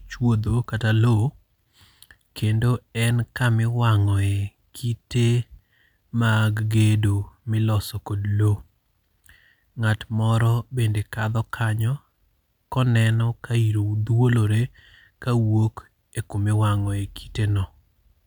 chwodho kata lowo, Kendo en kama iwang'oe kite mag gedo. Miloso kod lowo. Ng'at moro bende kadho kanyo, koneno ka iro dhuolore ka wuok e kuma iwangoe kite no.